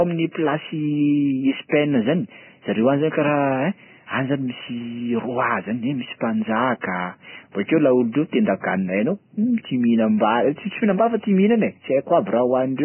amin'ny plasy Espaina zany zareo any zany karaha ein any zany misy roi zany he misy mpanjaka, bakeo laolo reo tendan-kanina hainao um ty mihinam-bary ts- tsy mihinam-bary fa tia mihinana e. Tsy haiko aby raha hohanindreo,